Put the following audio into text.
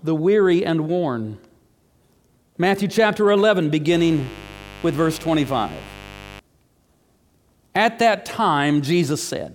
the weary and worn. Matthew chapter 11, beginning with verse 25. At that time, Jesus said,